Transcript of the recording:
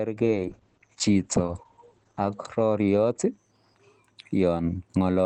kochergei chito ak roriot yon